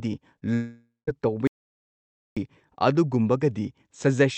ꯇꯧꯕ ꯑꯗꯨꯒꯨꯝꯕꯒꯗꯤ ꯁꯖꯦꯁꯟ